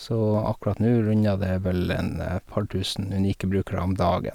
Så akkurat nu rundet det vel en par tusen unike brukere om dagen.